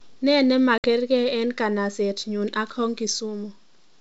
Nee nemakerkei eng kanasetnyu ak Hong Kisumu